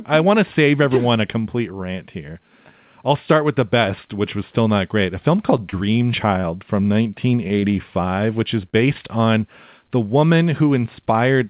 I want to save everyone a complete rant here. I'll start with the best, which was still not great. A film called Dreamchild from 1985, which is based on the woman who inspired